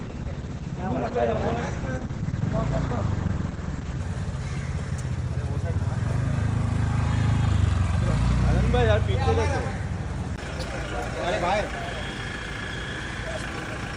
भाई यार पीछे अरे भाई